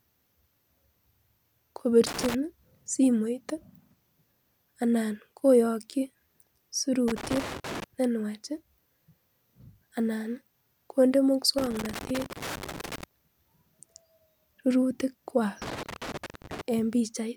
kobirchin simoit ii ana koyokyi surutiet nenwach anan ii kondee muswoknotet rurutikwak en pichait